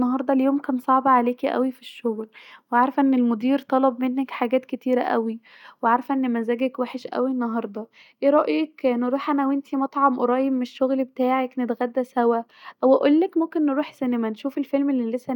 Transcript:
انهارده اليوم كان صعب عليكي اوي في الشغل وعارفه ان المدير طلب منك حاجات كتيره اوي وعارفه ان مزاجك وحش اوي انهارده ايه رايك نروح انا وانتي مطعم قريب من الشغل بتاعك نتغدي سوا أو بقولك ممكن نروح سينما نشوف الفيلم الي لسا